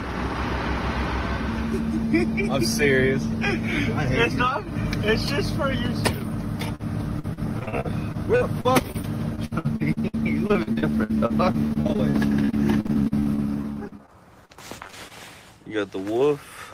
I'm serious. it's you. not. It's just for YouTube. Uh, where the fuck? you living different, dog. Always. You got the wolf,